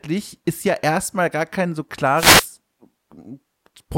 ist ja erstmal gar kein so klares